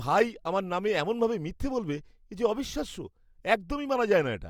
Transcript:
ভাই আমার নামে এমনভাবে মিথ্যে বলবে, এ যে অবিশ্বাস্য। একদমই মানা যায় না এটা।